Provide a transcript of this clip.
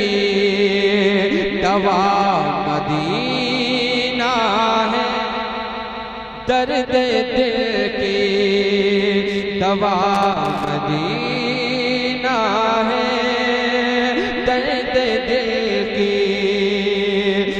दवा मदीना है दर्द दिल की दवा मदीना है दर्द दिल की